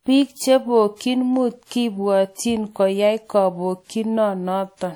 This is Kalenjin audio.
Bik chepokyin mut kibwotyin koyai kobokyino noton.